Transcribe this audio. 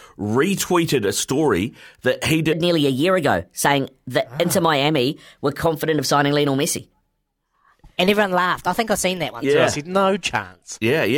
retweeted a story that he did nearly a year ago saying that oh. Inter Miami were confident of signing Lionel Messi. And everyone laughed. I think I've seen that one. Yeah. So I said, no chance. Yeah, yeah,